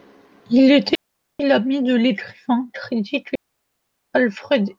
Il était l'ami de l'écrivain, critique et Alfred